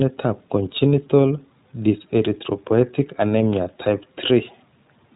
Congenital dyserythropoietic anemia type 3?